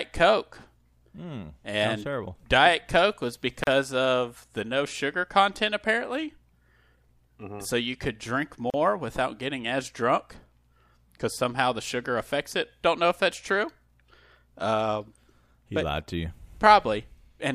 Coke. Mm, and terrible. Diet Coke was because of the no sugar content, apparently. Mm-hmm. So you could drink more without getting as drunk because somehow the sugar affects it. Don't know if that's true. Uh, he lied to you. Probably. And